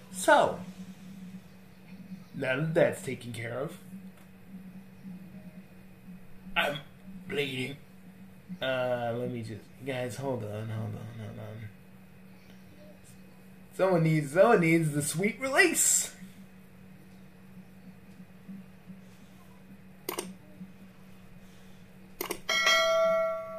So, now that that's taken care of, I'm bleeding. Uh, let me just, guys, hold on, hold on, hold on. Someone needs, someone needs the sweet release.